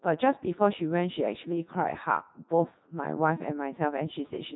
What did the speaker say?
but just before she went she actually cried hugged both my wife and myself and she said she'd